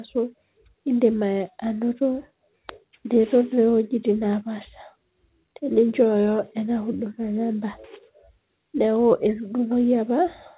ashu idim anoto iretot tol wuejitin napaasha tenichoyo ena huduma namba ,neeku etudung'oki apa